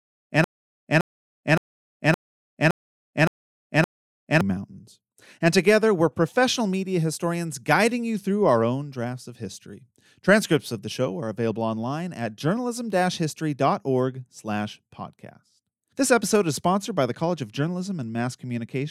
And Mountains. And together, we're professional media historians guiding you through our own drafts of history. Transcripts of the show are available online at journalism-history.org/podcast. This episode is sponsored by the College of Journalism and Mass Communication